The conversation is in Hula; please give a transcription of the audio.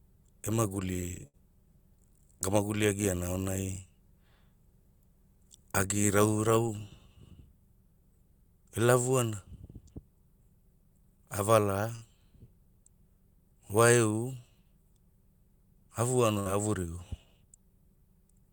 e maguli, ga maguliagiana aonai, agi raurau, e lavuana. Avala, waeu, avuano e avurigo,